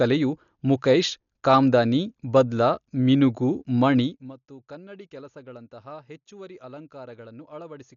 ಕಲೆಯು ಮುಕೈಶ್, ಕಾಮ್ದಾನಿ, ಬದ್ಲಾ, ಮಿನುಗು, ಮಣಿ ಮತ್ತು ಕನ್ನಡಿ ಕೆಲಸಗಳಂತಹ ಹೆಚ್ಚುವರಿ ಅಲಂಕಾರಗಳನ್ನು